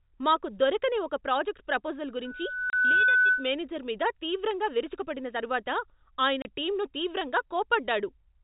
మాకు దొరకని ఒక ప్రాజెక్ట్ ప్రపోజల్ గురించి లీడర్షిప్ మేనేజర్ మీద తీవ్రంగా విరుచుకుపడిన తరువాత, ఆయన టీంను తీవ్రంగా కోప్పడ్డాడు.